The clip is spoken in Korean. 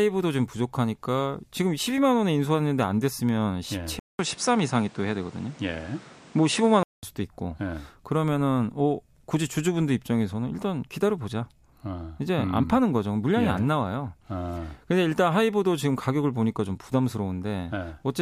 하이브도 좀 부족하니까 지금 12만 원에 인수하는데 안 됐으면 예. 최소 13 이상이 또 해야 되거든요. 예. 뭐 15만 원 갈 수도 있고 예. 그러면은 어 굳이 주주분들 입장에서는 일단 기다려 보자. 아, 어. 이제 음. 안 파는 거죠. 물량이 예. 안 나와요. 아. 근데 일단 하이브도 지금 가격을 보니까 좀 부담스러운데 예. 어쨌든